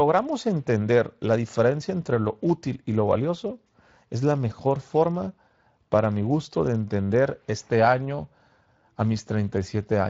logramos entender la diferencia entre lo útil y lo valioso, es la mejor forma para mi gusto de entender este año a mis 37